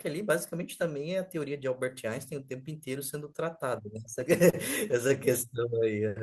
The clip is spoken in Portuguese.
ali basicamente também é a teoria de Albert Einstein o tempo inteiro sendo tratada, né? Essa, essa questão aí. aham.